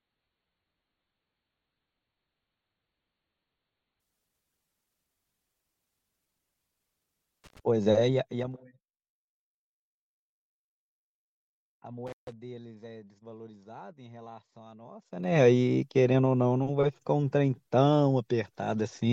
Pois é, e, a, e a moe- a moeda deles é desvalorizada em relação à nossa, né? Aí, querendo ou não, não vai ficar um trem tão apertado assim,